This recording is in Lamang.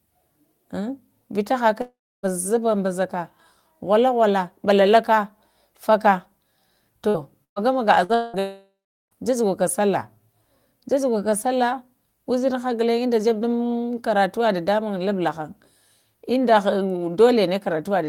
ah vita hakaraha bazazubazaka vwa-la-vow la ka faka to magamagaha zəhur ju-jugaka sallah, jujugaka sallah uzinha ghulaya də jebe dun karatuwa dadamuŋm lubulahan inda dolana karatuwa